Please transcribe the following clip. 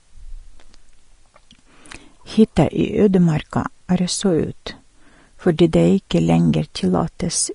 Hytta i ødemarka er også ut, fordi det ikke lenger tillates